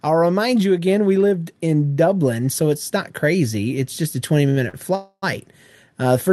I'll remind you again, we lived in Dublin, so it's not crazy. It's just a 20 minute flight. Uh, the first